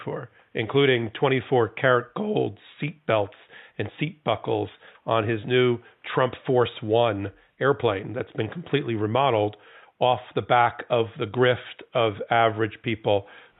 for, including 24 karat gold seat belts and seat buckles on his new Trump Force One airplane that's been completely remodeled off the back of the grift of average people